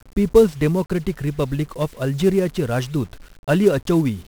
People's democratic republic of अल्जेरियाचे राजदूत Ali Achoui.